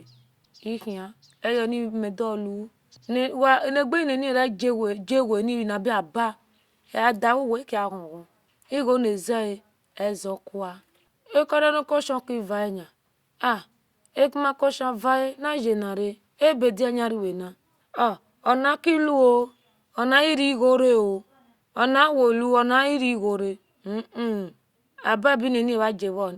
ihen eonimedua agenini vaba adikuwe ekia ghon-ghon iguo nazeaezakua akoria niakushkirenia animakuhi vamayanare abediani rerena onakiuo onaeriguoreo onaowoneregore u-un aba binini